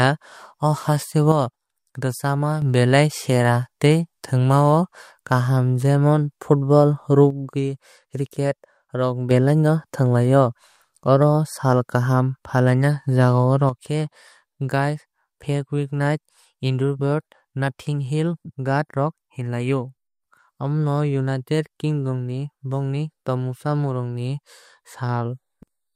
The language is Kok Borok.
O haste O rwchabma belai sera tei thwngma o kaham jemon football rugby cricket rok belai no thwnglai o. Aro o sal kaham palai jagao rok khe guy fawkes night the Edinburgh tei nothing hill guard rok hinlai o. Amono united kingdom ni bongni tomung chamung rok ni sal.